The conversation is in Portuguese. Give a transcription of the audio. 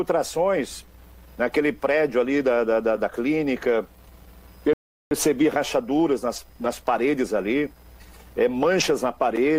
infiltrações naquele prédio ali da, da, da, da clínica, percebi rachaduras nas, nas paredes ali, é, manchas na parede,